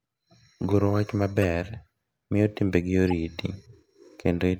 Goro wach maber miyo timbegi orit kendo